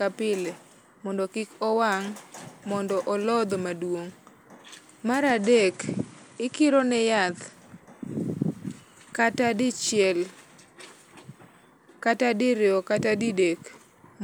ka pile mondo kik owang mondo olodh maduong. Mar adek ikiro ne yath. kata dichiel, kata diriyo kata didek